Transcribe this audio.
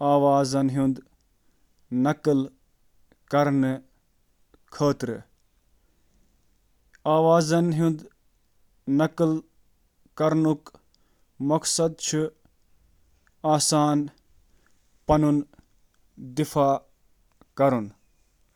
باقین ہنٛد مطالبہٕ۔